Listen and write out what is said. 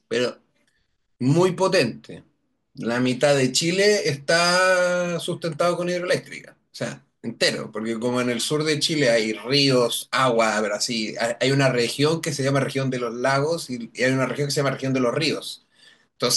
pero muy potente. La mitad de Chile está sustentado con hidroeléctrica, o sea, entero, porque como en el sur de Chile hay ríos, agua, pero así, hay hay una región que se llama región de los lagos y y hay una región que se llama región de los ríos. Entonces